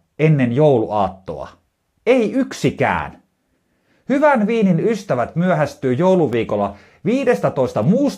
ennen jouluaattoa? Ei yksikään. Hyvän viinin ystävät myöhästyy jouluviikolla 15 muusta